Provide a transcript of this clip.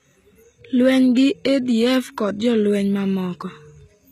Lweny gi ADF kod jolweny mamoko.